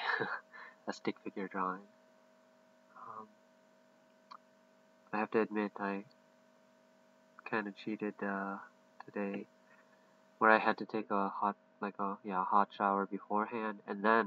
a stick figure drawing. Um, I have to admit, I kind of cheated uh, today, where I had to take a hot, like a yeah, hot shower beforehand, and then